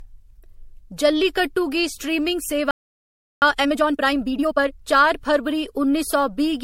जल्लीकट्टू गी स्ट्रीमिंग सेवा Amazon Prime Video पर चार फरवरी उन्नी सौ बीह्‌